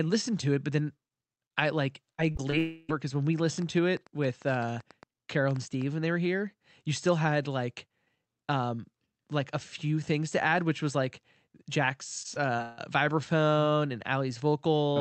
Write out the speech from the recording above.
listened to it but then i like i glazed over because when we listened to it with uh, carol and steve when they were here you still had like um like a few things to add which was like jack's uh vibraphone and ali's vocals